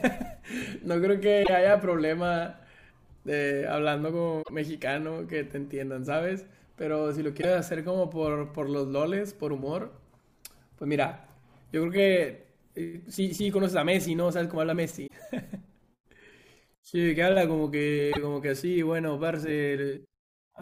no creo que haya problema de hablando como mexicano que te entiendan, ¿sabes? Pero si lo quieres hacer como por, por los loles, por humor, pues mira, yo creo que eh, sí, sí conoces a Messi, ¿no? ¿Sabes cómo habla Messi? Sí, que habla como que, como que así, bueno, parce,